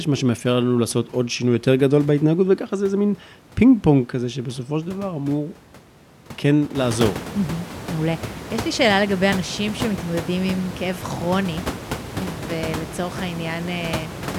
מה שמאפשר לנו לעשות עוד שינוי יותר גדול בהתנהגות, וככה זה איזה מין פינג פונג כזה שבסופו של דבר אמור כן לעזור. מעולה. יש לי שאלה לגבי אנשים שמתמודדים עם כאב כרוני, ולצורך העניין אה,